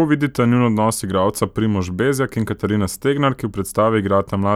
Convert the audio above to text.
vidita njun odnos igralca Primož Bezjak in Katarina Stegnar, ki v predstavi igrata